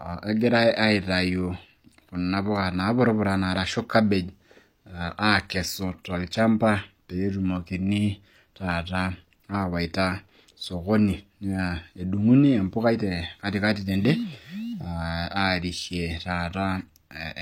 kegirae aaitayu kuna puka naapurupurana, arashu, kabej, aikesu tolchampa, pee etumokini, taata aawaita sokoni. edung'uni empukai te katikati tede. aarishie taata.